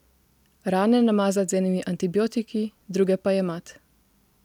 Rane namazat z enimi antibiotiki, druge pa jemat.